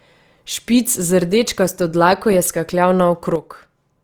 Špic z rdečkasto dlako je skakljal naokrog.